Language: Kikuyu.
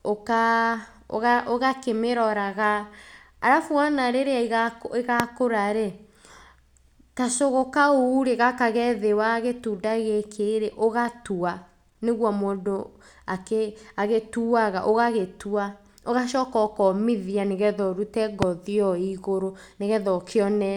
ũka ũga ũgakĩmĩroraga arabu wona rĩrĩa igakũra rĩ, kacugũ kau rĩ, gaka ge thĩ wa gĩtunda gĩkĩ rĩ, ũgatua. Nĩguo mũndũ akĩ agĩtuaga ũgagĩtua, ũgacoka ũkomithi nĩgetha ũrute ngothi ĩyo ĩ igũrũ, nĩgetha ũkĩone